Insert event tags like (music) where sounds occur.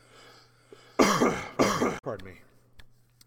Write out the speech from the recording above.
(coughs) Pardon me